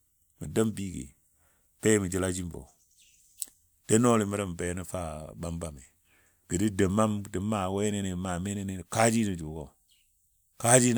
mə dɔum bigɨ mə jəla jimbɔ dou nɔɔli məndi mə benən fou bambam gɔ də dou maam də maa wenene maa menene mə kaaji nən jʊgɔ. Kaaji